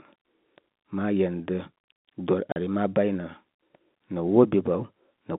ma yendə dor arí ma bay nə̀, nə wo’ bibə aw nə̀